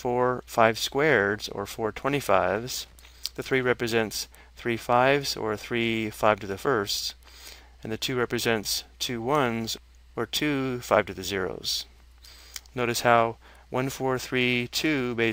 4 5 squareds, or 4 25s. The 3 represents three fives or three five to the firsts, and the two represents two ones or two five to the zeros. Notice how 1432 base